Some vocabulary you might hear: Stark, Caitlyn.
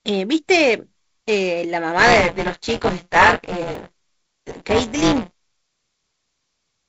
Eh, ¿viste eh, la mamá de, de los chicos Stark, eh, Caitlyn?